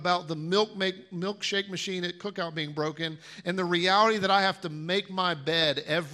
about the milk make, milkshake machine at cookout being broken and the reality that I have to make my bed every